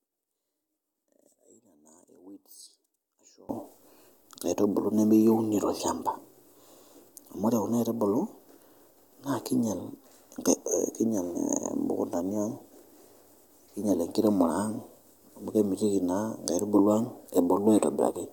ejo naa weeds ashu oitubulu nemeyeuni te olshamba, amu ore kuna oitubulu naa keinyal enkiremore aang' amu kemitiki naa oitubulu aang' ebulu aitobiraki